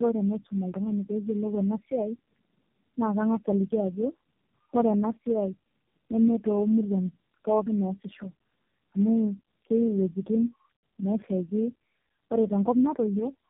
teanisum oltungani pee eyiolou ena siiai, naa kangas aliki aajo. ore eana siai, neme toomuruan pookin eesitae amu keyieu iwuejitin neeshaiki. ore te nkop natoyio,